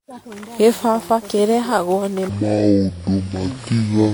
kĩbaba kĩrehagwo nĩ maũndũ matiganĩte